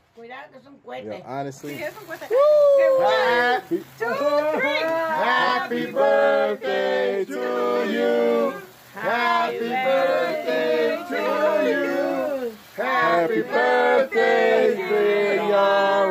cuidado honestly. Woo! Happy, One, two, three. Happy birthday to you. Happy birthday to you. Happy birthday, Villarreal.